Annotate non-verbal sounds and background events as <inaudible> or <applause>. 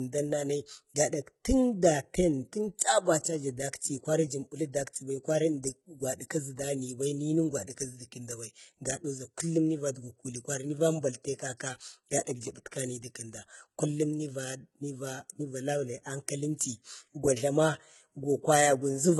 əmdananai. badak tən daten, tənba taja dakchi, kwari jambulu dakchi bai, kwari əmdi kwadi kaʒi dani bai niyi i gwadi kaʒəm dibai. gadau ʒa kullum i va dukwa kuli, kwari ni vaəmbalte kaka, gadak jləbət kane dəkəmda. ni <hesitation> va laulayi ankalənchi, gwajlama kwaya wuenʒu